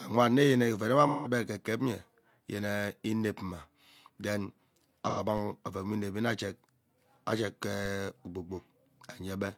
Awen nneyen oven nwee amme ekep ekep nye yemee inep mma then avang gbohun oven nwe inivi nna ajeck, ajeck kee ugbogbog anye gbe